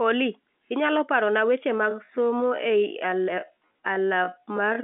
Olly, inyalo parona weche mag somo ei alap mar